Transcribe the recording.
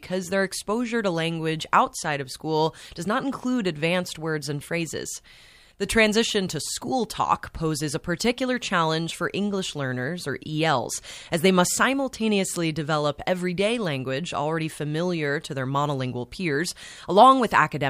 because their exposure to language outside of school does not include advanced words and phrases. The transition to school talk poses a particular challenge for English learners, or ELs, as they must simultaneously develop everyday language already familiar to their monolingual peers, along with academic